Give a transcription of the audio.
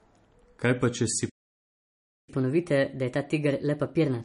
Kaj pa če si ponovite, da je ta tiger le papirnat?